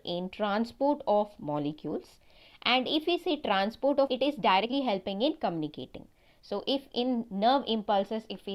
in transport of molecules. And if we say transport of it is directly helping in communicating. So if in nerve impulses if we